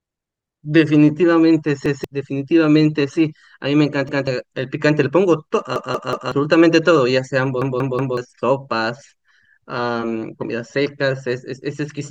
Definitivamente sí, definitivamente sí. A mí me encanta el, pica- el picante, le pongo to- a absolutamente todo, ya sean botanas, sopas, am, comidas secas, es, es, es exquisito.